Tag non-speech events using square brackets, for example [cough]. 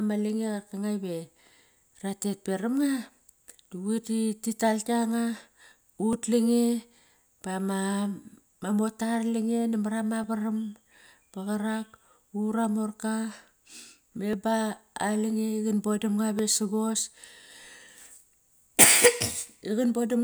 ma lange qarkanga ve ratet peram nga di quir tit tal kianga ut lange bama mota aro lange namara ma varam ba qarak ura morka. Me ba alange iqan-bodam nga vesagos [noise] iqan bodam